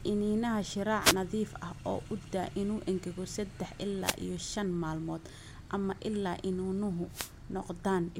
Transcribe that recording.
iniinaha shiraac nadiif ah oo u daa inuu engego sadah ila iyo shan maalmood ama ilaa iniinuhu noqdaan